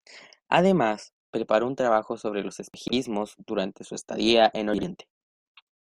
Además, preparó un trabajo sobre los espejismos durante su estadía en oriente.